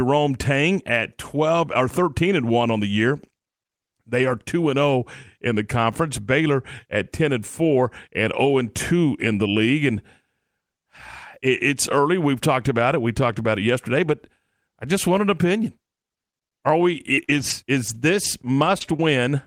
Jerome Tang at twelve or thirteen and one on the year. They are two and zero oh in the conference. Baylor at ten and four and zero oh and two in the league. And it's early. We've talked about it. We talked about it yesterday, but I just want an opinion are we is is this must win